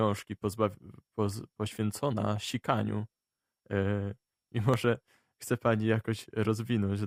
książki poz poświęcona sikaniu. Y, I może chce pani jakoś rozwinąć